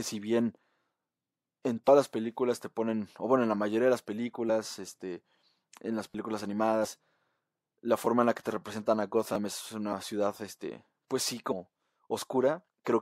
si bien en todas las películas te ponen, o bueno, en la mayoría de las películas, este, en las películas animadas, la forma en la que te representan a Gotham es una ciudad, este, pues sí, como oscura. Creo